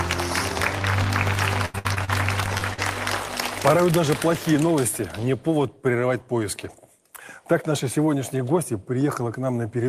Порой даже плохие новости а не повод прерывать поиски. Так наши сегодняшние гости приехала к нам на